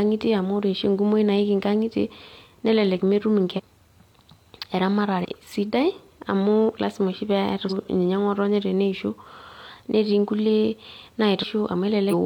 inkagitie amu wore oshi enkumoi naiki inkangitie, nelelek metum inkera eramatare sidai amu lasima oshi peetae ngotonye teneisho, netii inkulie naituraa aishoo amu elelek eo